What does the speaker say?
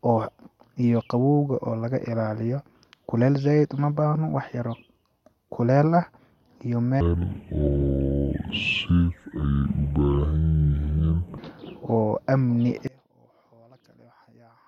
oo iyo qawoowga oo laga ilaaliyo, kuleel zaaid uma baahno ,waxyar oo kuleel ah iyo meel oo safe ayeey u baahan yihiin oo amni eh oo xoola kale ,wax yaala kale oo cuneynin ay san